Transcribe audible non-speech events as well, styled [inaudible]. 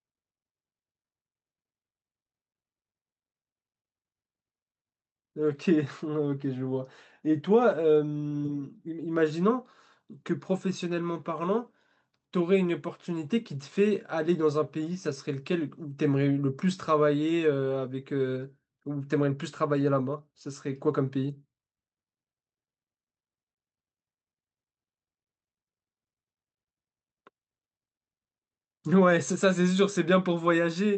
Ok, [laughs] ok, je vois. Et toi, euh, im- imaginons que professionnellement parlant, t'aurais une opportunité qui te fait aller dans un pays, ça serait lequel où t'aimerais le plus travailler euh, avec euh, où t'aimerais le plus travailler là-bas? Ça serait quoi comme pays? [laughs] Ouais, c'est ça, c'est sûr, c'est bien pour voyager.